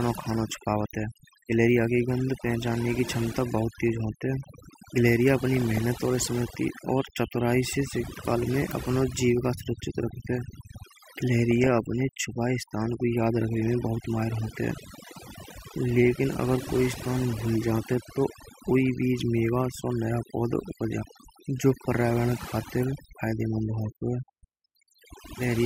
खाना छुपावत है। गिलहरी गंध पहचानने की क्षमता बहुत तेज होती है। गिलहरियाँ अपनी मेहनत और स्मृति और चतुराई से शिखरकाल में अपने जीवन का सुरक्षित रखते हैं। गिलहरियाँ अपने छपाई स्थान को याद रखने में बहुत मार होते हैं। लेकिन अगर कोई गंध पहचानने की क्षमता बहुत तेज होती है। गिलहरियाँ अपनी मेहनत और स्मृति और चतुराई से शिखरकाल में अपने जीवन का सुरक्षित रखते हैं। गिलहरियाँ अपने छपाई स्थान को याद रखने में बहुत मार होते हैं। लेकिन अगर कोई स्थान भूल जाता तो कोई भी मेवासा नया पौधा। जो पर्यावरण खातिर फायदेमंद होता है। गिलहरियाँ